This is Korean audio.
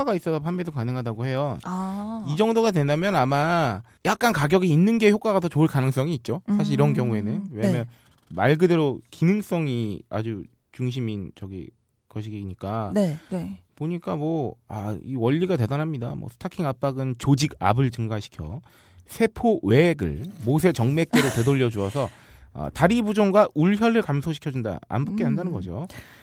있어서 판매도 가능하다고 해요. 아. 이 정도가 된다면 아마 약간 가격이 있는 게 효과가 더 좋을 가능성이 있죠. 사실 이런 음. 경우에는 네. 왜냐면 네. 말 그대로 기능성이 아주 중심인 저기 거시기니까 네, 네. 보니까 뭐 아 이 원리가 대단합니다. 뭐 스타킹 압박은 조직 압을 증가시켜 세포 외액을 모세 정맥계로 되돌려 주어서 어, 아, 다리 부종과 울혈을 감소시켜준다 안 붙게 한다는 음. 거죠.